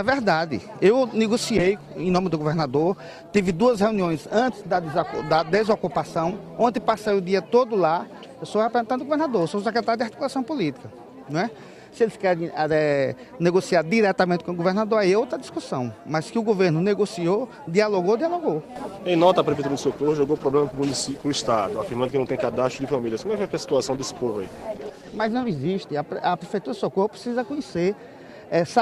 verdade. Eu negociei em nome do governador, tive duas reuniões antes da, da desocupação. Ontem passei o dia todo lá. Eu sou representante do governador, sou secretário de articulação política. Não é? Se eles querem é, negociar diretamente com o governador, aí é outra discussão. Mas que o governo negociou, dialogou, dialogou. Em nota, a Prefeitura de Socorro jogou o problema para o Estado, afirmando que não tem cadastro de famílias. Como é que é a situação desse povo aí? Mas não existe. A, Prefeitura de Socorro precisa conhecer, é,